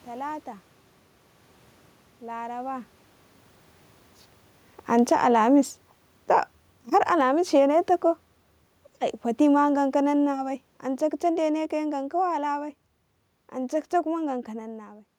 talata, laraba ance alamis tab har alamis shene ta kau kai fatima ganka nanna bai ance kahe denekaye ganka wala bai, ance kuce hma gan ka nanna bai